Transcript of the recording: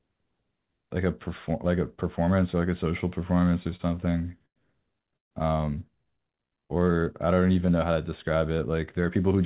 like a perform like a performance or like a social performance or something. Um or I don't even know how to describe it. Like there are people who